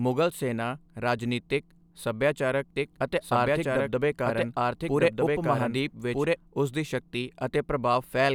ਮੁਗ਼ਲ ਸੈਨਾ, ਰਾਜਨੀਤਕ, ਸੱਭਿਆਚਾਰਕ ਅਤੇ ਆਰਥਿਕ ਦਬਦਬੇ ਕਾਰਨ ਪੂਰੇ ਉਪ ਮਹਾਂਦੀਪ ਵਿੱਚ ਉਸ ਦੀ ਸ਼ਕਤੀ ਅਤੇ ਪ੍ਰਭਾਵ ਫੈਲ